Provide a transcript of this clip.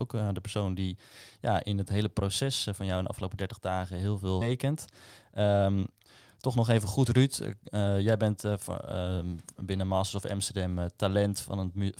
ook de persoon die ja, in het hele proces van jou in de afgelopen 30 dagen heel veel betekend. Ehm, toch nog even goed, Ruud. jij bent binnen Masters of Amsterdam talent van het,